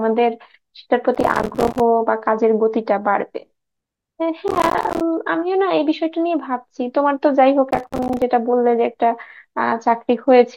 আমাদের সেটার প্রতি আগ্রহ বা কাজের গতিটা বাড়বে আহ, হ্যাঁ উম, আমিও না এই বিষয়টা নিয়ে ভাবছি তোমার তো যাই হোক এখন যেটা বললে যে একটা আহ, চাকরি হয়েছে